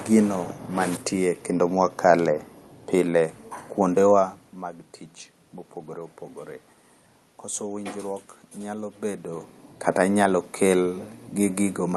gino mantie kendo mwakale pile kuondewa mag tich mopogore opogore. Koso winjruok nyalo bedo kata inyalo kel gi gigo